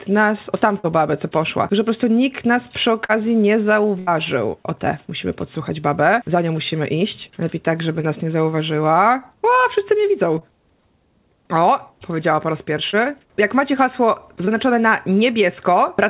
nas, o tamtą babę, co poszła, że po prostu nikt nas przy okazji nie zauważył. O te, musimy podsłuchać babę, za nią musimy iść. Lepiej tak, żeby nas nie zauważyła. Ła, wszyscy mnie widzą. O, powiedziała po raz pierwszy. Jak macie hasło zaznaczone na niebiesko,